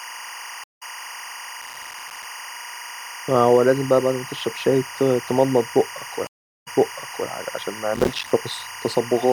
ما هو لازم بقى بعد ما تشرب شاي ت- تمضمض بقك والحاجة عشان ما يعملش تبص- تصبغات